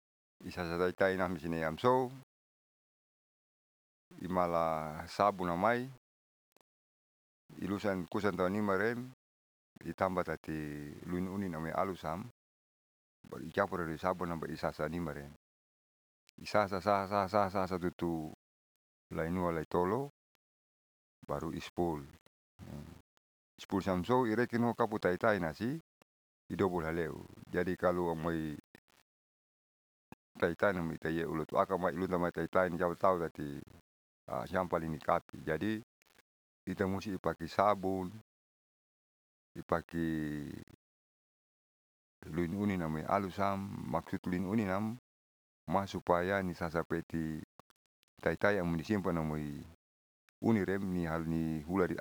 isasataitainam sineamsou imala sabunamai ilusankusan taunimaren itamba tati luinuninamoialusan barui campurui sabun ruruisabun baruisasanimare isaha sah sah sah sah tutu laenua laetolo baru ispul ispul siamsou irekinuam kapu taitainasi hidonol haleu. Jadi kalo amoi taitaiam niatalotuakam mailunamaitaitaiasau tati nikapi jadi itai musti ipaki sabun, ipaki luiuniamoialusan maksudlin uninam masuapaya nisasa peiti taitai amoini simpan amoi uneren ni nihulari